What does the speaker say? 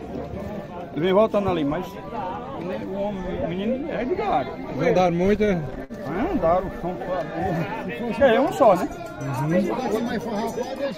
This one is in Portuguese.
Ele vem voltando ali, mas o homem, o menino é de galho. Andaram muito, né? Ah, andaram, o chão foi a porra. É um só, né? Uhum.